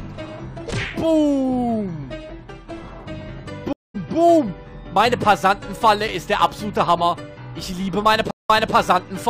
Boom. Boom, boom. Meine Passantenfalle ist der absolute Hammer. Ich liebe meine Passantenfalle.